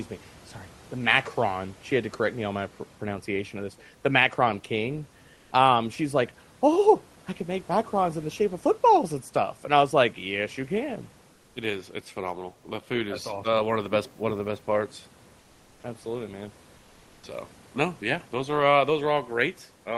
me, sorry, the macron. She had to correct me on my pr- pronunciation of this. The macron king. Um, she's like, oh, I can make macrons in the shape of footballs and stuff, and I was like, yes, you can. It is. It's phenomenal. The food is uh, awesome. uh, one of the best. One of the best parts. Absolutely, man. So no, yeah, those are uh, those are all great.